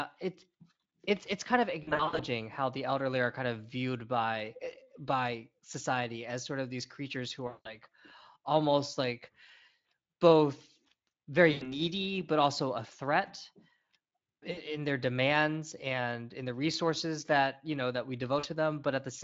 it, it's it's kind of acknowledging how the elderly are kind of viewed by eh, by society as sort of these creatures who almost like both very needy but also a threat in, in, their demands and in the resources that you know that we devote to them but at the